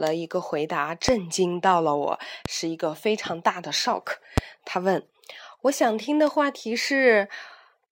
了一个回答，震惊到了我，是一个非常大的 shock。他问，我想听的话题是